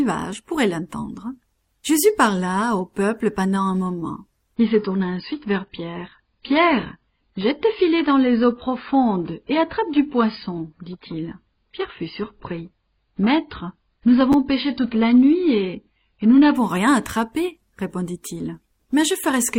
rivage pourrait l'entendre. Jésus parla au peuple pendant un moment. Il se tourna ensuite vers Pierre. Pierre, jette tes filets dans les eaux profondes et attrape du poisson, dit-il. Pierre fut surpris. Maître, nous avons pêché toute la nuit et, et nous n'avons rien attrapé, répondit-il. Mais je ferai ce que